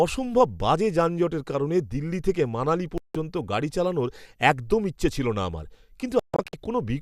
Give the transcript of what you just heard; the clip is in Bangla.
অসম্ভব বাজে যানজটের কারণে দিল্লি থেকে মানালী পর্যন্ত গাড়ি চালানোর একদম ইচ্ছে ছিল না আমার, কিন্তু আমাকে কোনও